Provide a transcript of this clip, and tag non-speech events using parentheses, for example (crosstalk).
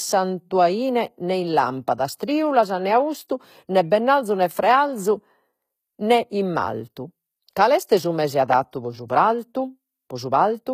(unintelligible) nè in lampadas, triulas, né austu nè bennarzu, nè frearzu, nè in martu, cale est su mese adattu pro su partu, pro su partu?